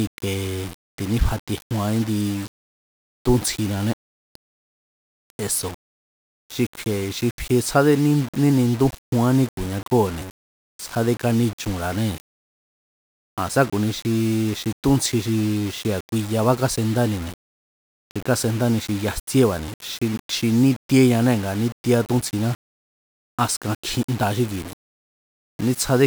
ikee tinífatiejuan índí túntsjinané eso̱ xi kju̱i̱e̱ xi fie tsjádé nínindújuán níku̱ña kóo̱ne̱, tsjádé káníchunra̱anée̱. Aa̱n sá ku̱nia xi túntsji xi a̱ kui yabá kasendánine̱, xi kásendáni xi yajtsíéba̱ne̱ xi nítíeñanee̱ nga nítíéá túntsjiná askan kjinda xíkuine̱, ní tsjádé